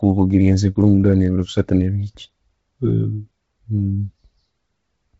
kuba ogilinzire kurungi ndora ne'biro bisatu ne'bikya.